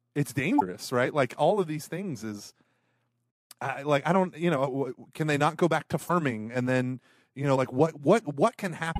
it's dangerous, right? Like all of these things is. I, like I don't, you know, can they not go back to farming and then, you know, like what what what can happen economically?